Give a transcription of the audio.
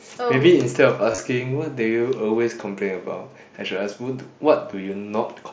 maybe instead of asking what do you always complain about I should ask who do what do you not